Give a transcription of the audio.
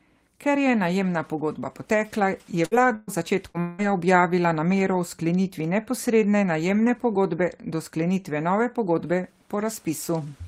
Ker je najemna pogodba potekla, je vlada v začetku maja objavila namero o sklenitvi neposredne najemne pogodbe do sklenitve nove pogodbe po razpisu.